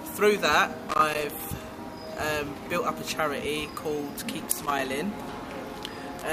through that, I've um, built up a charity called Keep Smiling.